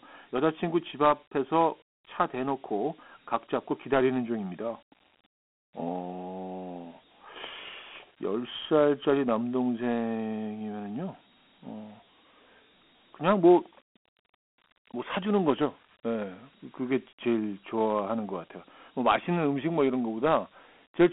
여자친구 집 앞에서 차 대놓고 각 잡고 기다리는 중입니다. 어, 10살짜리 남동생이면은요, 어, 그냥 뭐, 뭐 사주는 거죠. 예, 네, 그게 제일 좋아하는 것 같아요. 뭐 맛있는 음식 뭐 이런 거보다 제일